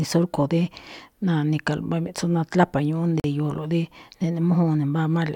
gunitsú rúꞌkho̱ dí náa nikalo̱ꞌ mbá miꞌtsú ná tlapa ñúꞌún ndi̱yo̱o̱lo̱ꞌ dí neꞌnemújúun ne̱ mbáa máli̱ꞌ